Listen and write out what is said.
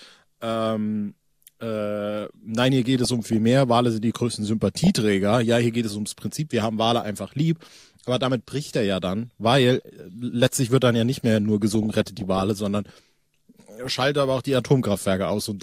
Ähm, äh, nein, hier geht es um viel mehr, Wale sind die größten Sympathieträger, ja, hier geht es ums Prinzip, wir haben Wale einfach lieb. Aber damit bricht er ja dann, weil äh, letztlich wird dann ja nicht mehr nur gesungen, rettet die Wale, sondern schaltet aber auch die Atomkraftwerke aus. Und